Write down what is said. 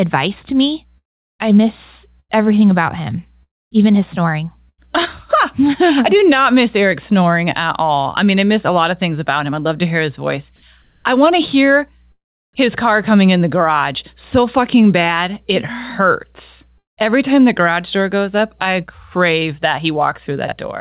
advice to me. I miss everything about him, even his snoring. I do not miss Eric snoring at all. I mean, I miss a lot of things about him. I'd love to hear his voice. I want to hear his car coming in the garage so fucking bad, it hurts. Every time the garage door goes up, I crave that he walks through that door